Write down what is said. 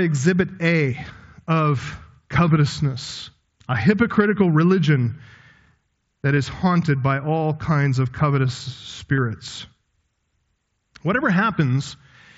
exhibit A of covetousness, a hypocritical religion that is haunted by all kinds of covetous spirits. Whatever happens